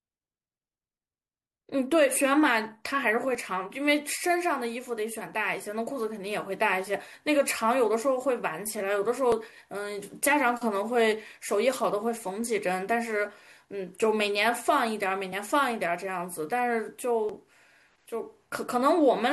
嗯，对，选码它还是会长，因为身上的衣服得选大一些，那裤子肯定也会大一些。那个长有的时候会挽起来，有的时候，嗯，家长可能会手艺好的会缝几针，但是，嗯，就每年放一点儿，每年放一点儿这样子。但是就就可可能我们